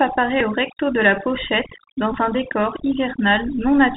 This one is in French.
apparaît au recto de la pochette dans un décor hivernal non-naturel.